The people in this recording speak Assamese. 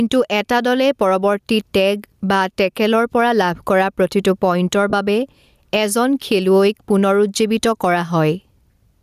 কিন্তু এটা দলে পৰৱৰ্তী টেগ বা টেকেলৰ পৰা লাভ কৰা প্ৰতিটো পইণ্টৰ বাবে এজন খেলুৱৈইক পুনৰুজ্জীৱিত কৰা হয়।